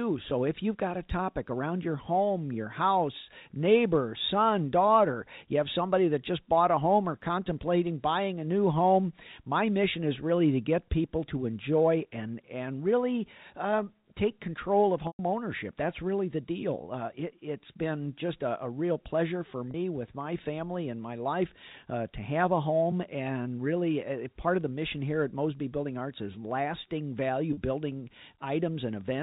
you. So if you've got a topic around your home, your house, neighbor, son, daughter, you have somebody that just bought a home or contemplating buying a new home, my mission is really to get people to enjoy and, and really. Uh, take control of home ownership. That's really the deal. Uh, it, has been just a, a, real pleasure for me with my family and my life uh, to have a home. And really, uh, part of the mission here at Mosby Building Arts is lasting value building items and events